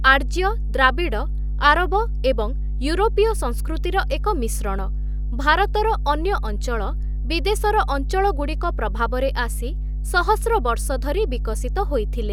ଆର୍ଯ୍ୟ, Dravida, Arab ଏବଂ ୟୁରୋପୀୟ ସଂସ୍କୃତିର ଏକ ମିଶ୍ରଣ, ଭାରତର ଅନ୍ୟ ଅଞ୍ଚଳ, ବିଦେଶର ଅଞ୍ଚଳଗୁଡ଼ିକ ପ୍ରଭାବରେ ଆସି ସହସ୍ର ବର୍ଷ ଧରି ବିକଶିତ ହୋଇଥିଲେ